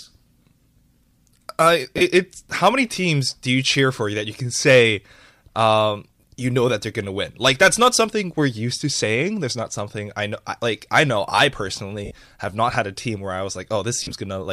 uh, it, it's how many teams do you cheer for that you can say um, you know that they're gonna win? Like that's not something we're used to saying. There's not something I know. like I know I personally have not had a team where I was like, oh, this team's gonna like